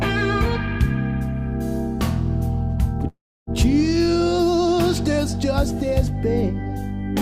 But Tuesday's just as bad.